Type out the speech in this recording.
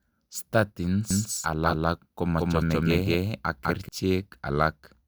Statins alak komachomekee ak kercheek alak